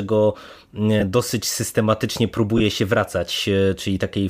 czego dosyć systematycznie próbuje się wracać, e, czyli takiej